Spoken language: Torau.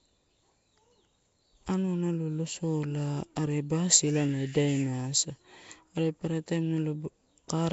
anua na, io losola are basi na idai na sa, are papara taim alo kara